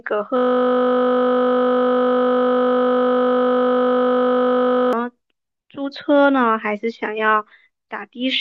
个赫择租车呢，还是想要打的